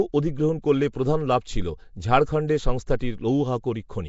অধিগ্রহণ করলে প্রধান লাভ ছিল ঝাড়খণ্ডে সংস্থাটির লৌহ আকরিক খনি